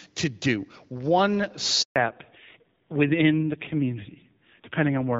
to do? One step within the community, depending on where